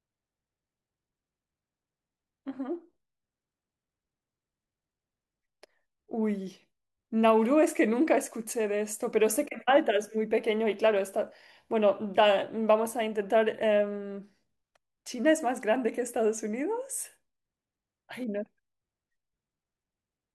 Ajá. Uy. Nauru es que nunca escuché de esto, pero sé que Malta es muy pequeño y claro, está... Bueno, da- vamos a intentar... em, ¿China es más grande que Estados Unidos? Ay, no.